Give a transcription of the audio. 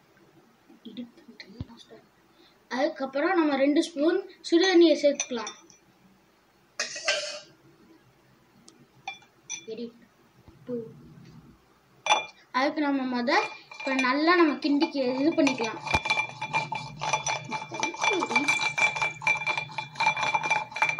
அதுக்கப்புறம் நம்ம ரெண்டு ஸ்பூன் சுடுதண்ணியை சேர்த்துக்கலாம் வெரி டூ அதுக்கு நம்ம முத இப்போ நல்லா நம்ம கிண்டிக்கு இது பண்ணிக்கலாம்